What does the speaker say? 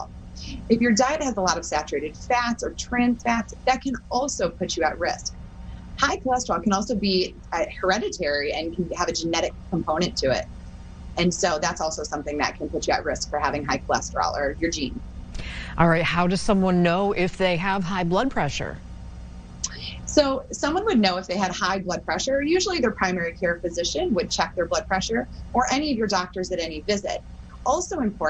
If your diet has a lot of saturated fats or trans fats, that can also put you at risk. High cholesterol can also be uh, hereditary and can have a genetic component to it. And so that's also something that can put you at risk for having high cholesterol or your gene. All right, how does someone know if they have high blood pressure? So, someone would know if they had high blood pressure. Usually, their primary care physician would check their blood pressure or any of your doctors at any visit. Also, important